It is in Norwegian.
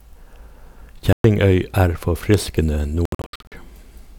Kjerringøy er forfriskende nordnorsk!